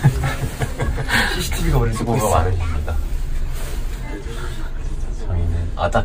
CCTV가 원래 수고가 많으니까. 바닥에